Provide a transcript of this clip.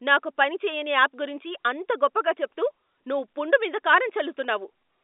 నాకు పని చేయని యాప్ గురించి అంత గొప్పగా చెప్తూ నువ్వు పుండు మీద కారం చల్లుతున్నావు.